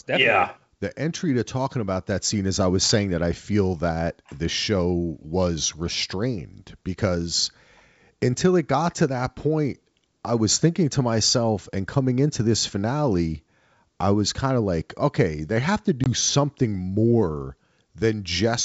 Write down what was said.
definitely. yeah the entry to talking about that scene is I was saying that I feel that the show was restrained because until it got to that point, I was thinking to myself and coming into this finale, I was kind of like, okay, they have to do something more than just